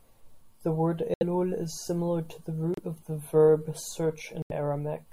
The word “Elul” is similar to the root of the verb “search” in Aramaic.